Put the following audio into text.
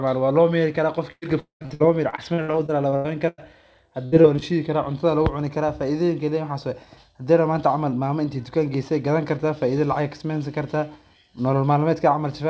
walomirikara qofki herkab intilomiro cacmali lokutara lawarawinikara hadilarawinikara hadiilarawo walashithikara cuntatha lokutari kara faithathikara waxas waye hadilarawo mantacamal mama ineytukan gesa weysogathani karta faida lacag eykasamenkarta nololnalima nimathu